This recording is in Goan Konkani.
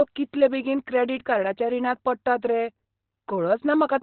कितले बेगीन क्रॅडिट कार्डाच्या रिणांत पडटात रे, कळचना म्हाका